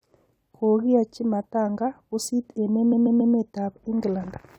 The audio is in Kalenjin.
kokiyachi matanga pusit eng emet ab England